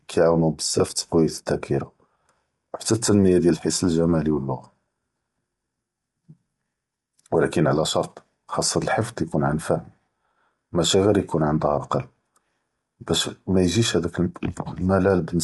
כיעאונו בזאף פ תקווית אלדאכרה, ו חתה אלתנמיה דיאל אלחס אלג’מאלי ו אללועה, ו לעאבל עלא שרט חאס האד אלחפ’ז יכון ען פהם, מאשי ע’יר יכון ען זהר קלב, באש מא יג’יש האדאק אלמלאל